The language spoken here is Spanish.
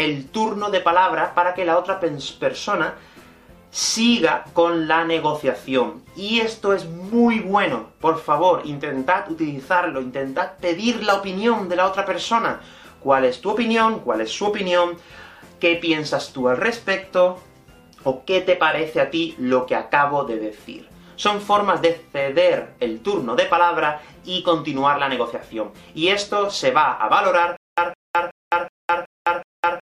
el turno de palabra para que la otra persona siga con la negociación. Y esto es muy bueno. Por favor, intentad utilizarlo, intentad pedir la opinión de la otra persona. ¿Cuál es tu opinión? ¿Cuál es su opinión? ¿Qué piensas tú al respecto? ¿O qué te parece a ti lo que acabo de decir? Son formas de ceder el turno de palabra y continuar la negociación. Y esto se va a valorar